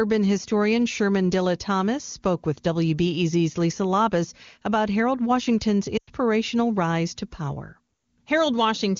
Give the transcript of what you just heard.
Urban historian Shermann Dilla Thomas spoke with WBEZ's Lisa Labuz about Harold Washington's inspirational rise to power. Harold Washington